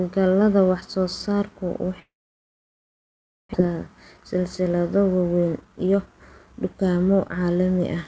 Hawlgallada wax-soo-saarku waxay siisaa silsilado waaweyn iyo dukaamo caalami ah.